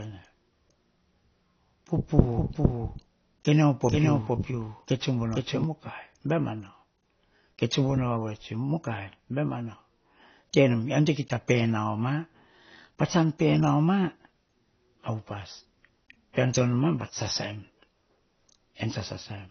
tsuene pupu kene op o piuvu ke tsubuno tsue mukai baima nao, ke tsumbuu no va wi tsue ene mukai baima nao tenom ean tokita penaoma patsan penao ma a upas. Pean to noma pats sasaim e ian tsa sasaim